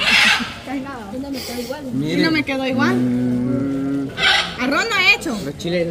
no me quedó igual. no me quedó igual. Mm. Arroz no ha hecho. Los chiles lo